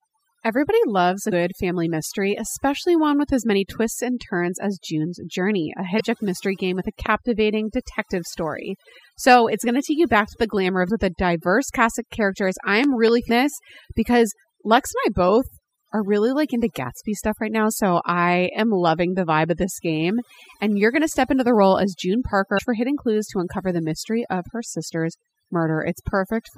Everybody loves a good family mystery, especially one with as many twists and turns as June's Journey, a hidden object mystery game with a captivating detective story. So it's going to take you back to the glamour of with a diverse cast of characters. I'm really this because Lex and I both are really like into Gatsby stuff right now, so I am loving the vibe of this game. And you're going to step into the role as June Parker for hidden clues to uncover the mystery of her sister's murder. It's perfect